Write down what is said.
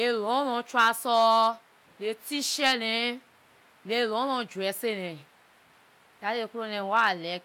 dey long long trousers, dey t- shirt dem, dey long long dresses dem. Dah ley clothes wher I like